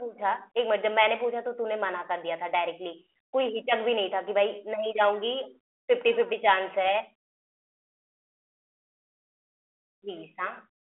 पूछा एक मिनट जब मैंने पूछा तो तूने मना कर दिया था डायरेक्टली कोई हिचक भी नहीं था कि भाई नहीं जाऊंगी फिफ्टी फिफ्टी चांस है प्लीज हाँ